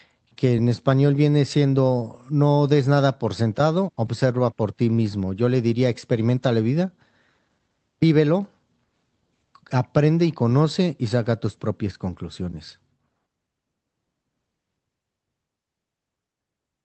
que en español viene siendo no des nada por sentado, observa por ti mismo. Yo le diría experimenta la vida, vívelo, aprende y conoce y saca tus propias conclusiones.